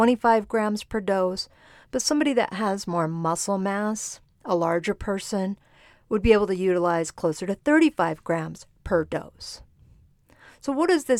25 grams per dose, but somebody that has more muscle mass, a larger person, would be able to utilize closer to 35 grams per dose. So, what does this